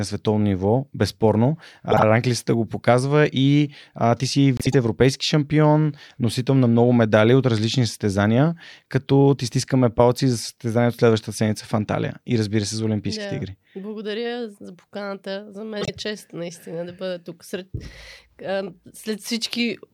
на световно ниво, безспорно. Ранклистата го показва и а, ти си вице-европейски шампион, носител на много медали от различни състезания, като ти стискаме палци за състезанието следващата седмица в Анталия и разбира се за Олимпийските yeah. игри. Благодаря за поканата. За мен е чест наистина да бъда тук сред, след всички